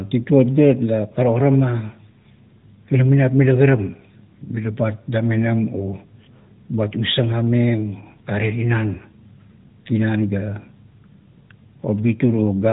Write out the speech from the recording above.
tituot gat la, karukara ma inaminiap mila kiram, mila buat damenam, o buat usangameng are tinan. Tinan ga, obit uro